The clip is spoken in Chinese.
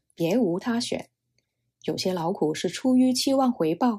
别无他选，有些劳苦是出于期望回报，